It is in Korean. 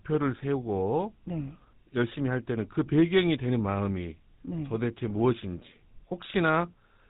목표를 세우고 네. 열심히 할 때는 그 배경이 되는 마음이 네. 도대체 무엇인지 혹시나